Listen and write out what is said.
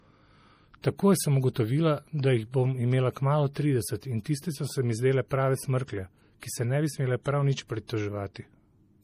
Takoj sem ugotovila, da jih bom imela kmalu trideset in tiste so se mi zdele prave smrklje, ki se ne bi smele prav nič pritoževati.